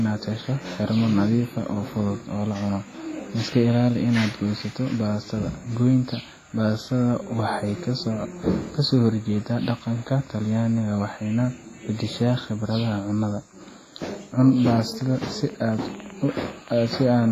inaad hesho xirmo nadiif ah oo fudud oo la cuno. Iska ilaali inaad goyso bastada. Goynta bastada waxay ka soo horjeeddaa dhaqanka Talyaaniga waxayna beddeshaa khibradda cunnada. Cun bastada si deggan oo aan